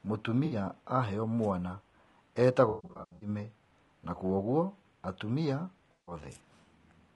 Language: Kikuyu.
Mũtumia aheo mwana etagũo mũrathime na kwogwo atumia oothe